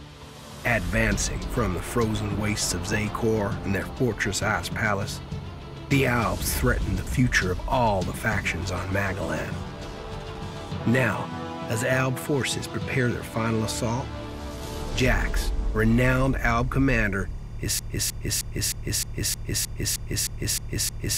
Advancing from the frozen wastes of Xacor and their fortress Ice Palace, the Albs threaten the future of all the factions on Magellan. Now, as Alb forces prepare their final assault, Jax, renowned Alb commander, is